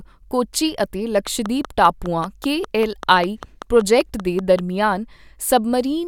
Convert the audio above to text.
ਕੋਚੀ ਅਤੇ ਲਕਸ਼ਦ੍ਵੀਪ ਟਾਪੂਆਂ KLI project ਦੇ ਦਰਮਿਆਨ ਸਬਮਰੀਨ